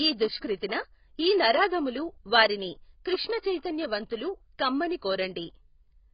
ఈ దుష్కుృతిన ఈ నరాధములు వారిని కృష్ణ చైతన్య వంతులు కమ్మని కోరండి.